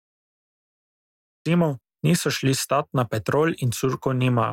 recimo, niso šli stat na Petrol in curkov nimajo.